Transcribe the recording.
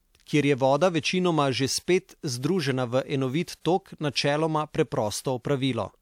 kjer je voda večinoma že spet združena v enovit tok, načeloma preprosto opravilo.